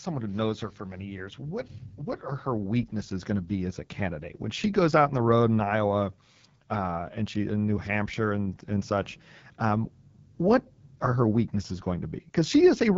someone who knows her for many years, what what are her weaknesses going to be as a candidate when she goes out on the road in Iowa? Uh, and she in New Hampshire and and such. Um, what are her weaknesses going to be? Because she is a